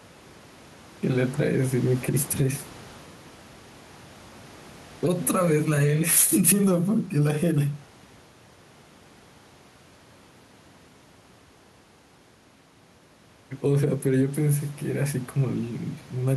¿Qué letra es? Dime qué letra es. Otra vez la L. No Entiendo por qué la L. O sea, pero yo pensé que era así como el- una